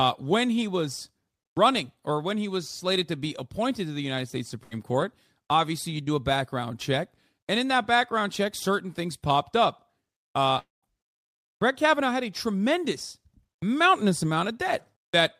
uh, when he was running or when he was slated to be appointed to the United States Supreme Court, obviously you do a background check. And in that background check, certain things popped up. Uh, Brett Kavanaugh had a tremendous, mountainous amount of debt that